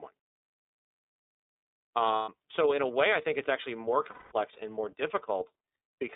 um, so in a way i think it's actually more complex and more difficult